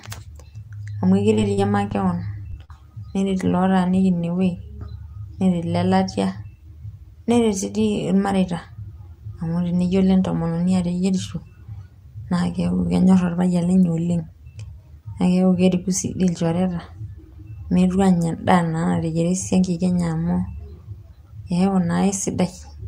amu ekiret iyie makeon ,neret lootaniki ineweji ,neret olelatia neret dii irmareita amu teneyiolo entomononi ateyierisho naa keeku kenyor orpayian lenye oleng ,naa keeku doi keriku ilchoreta meetu anya enda nateyiera esiankiki enye amu eku naa